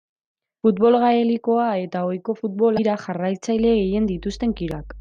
Futbol gaelikoa eta ohiko futbola dira jarraitzaile gehien dituzten kirolak.